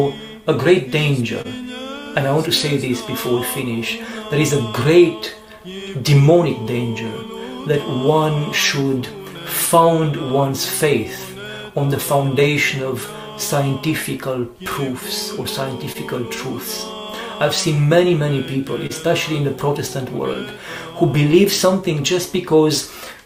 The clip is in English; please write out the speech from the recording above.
a great danger, and I want to say this before we finish. There is a great demonic danger that one should found one's faith on the foundation of scientifical proofs or scientifical truths. I've seen many, many people, especially in the Protestant world, who believe something just because